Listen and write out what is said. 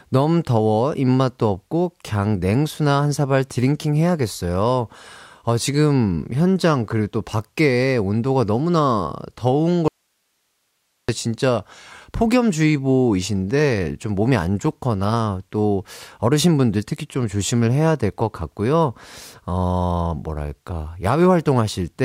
너무 더워 입맛도 없고 그냥 냉수나 한 사발 드링킹 해야겠어요. 아, 지금 현장 그리고 또 밖에 온도가 너무나 더운 진짜 폭염주의보이신데 좀 몸이 안 좋거나 또 어르신분들 특히 좀 조심을 해야 될 것 같고요. 어, 뭐랄까. 야외 활동하실 때